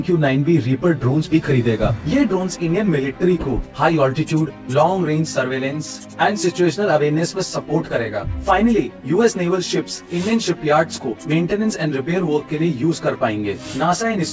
Q nine B reaper drone भी खरीदेगा ये ड्रोन इंडियन मिलिट्री को high altitude long range surveillance and situational awareness में support करेगा finally US naval ships Indian shipyards को maintenance and repair work के लिए यूज कर पाएंगे नासा एंड